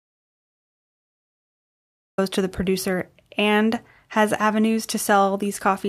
goes to the producer and has avenues to sell these coffees